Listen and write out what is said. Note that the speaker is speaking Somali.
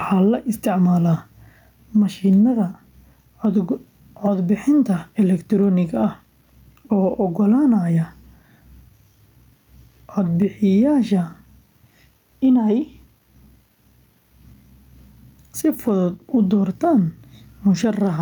waxaa la isticmaala mashinada cod bixinta elektroniga ah, oo ogolanaya cod bixiyasha inaay si fudud udortaan musharaxa,